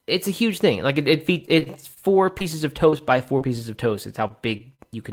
it's a huge thing. Like it, it, it's four pieces of toast by four pieces of toast. It's how big you